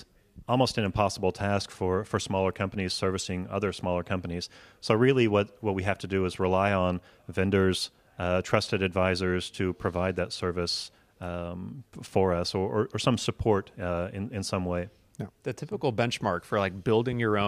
almost an impossible task for, for smaller companies servicing other smaller companies. So, really, what, what we have to do is rely on vendors, uh, trusted advisors to provide that service um, for us or, or, or some support uh, in, in some way. Yeah. The typical benchmark for like building your